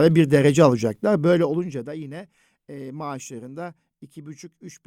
bir derece alacaklar. Böyle olunca da yine e, maaşlarında 2,5-3